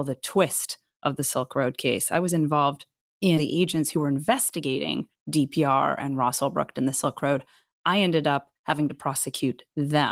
the twist of the Silk Road case. I was involved in the agents who were investigating DPR and Ross Ulbricht and the Silk Road. I ended up having to prosecute them.